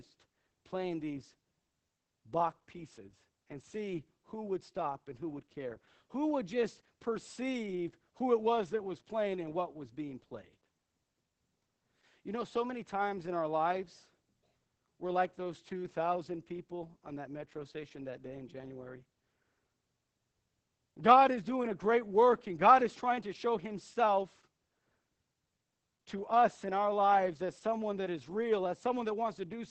playing these Bach pieces and see who would stop and who would care? Who would just perceive who it was that was playing and what was being played? You know, so many times in our lives, we're like those 2,000 people on that metro station that day in January. God is doing a great work and God is trying to show Himself to us in our lives as someone that is real, as someone that wants to do